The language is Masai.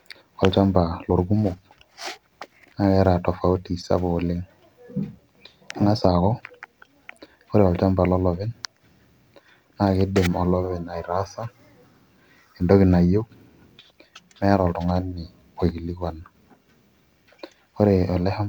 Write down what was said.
olchamba lorkumok keeta tofauti sapuk oleng' eng'as aaku ore olchamba lolopeny naa kiidim olopeny aitaasa entoki nayieu meeta oltung'ani oikilikuan ore ele shamba